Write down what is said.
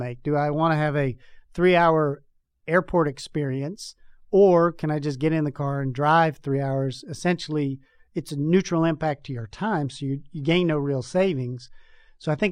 make. Do I want to have a three hour airport experience or can I just get in the car and drive three hours? Essentially, it's a neutral impact to your time, so you, you gain no real savings. So I think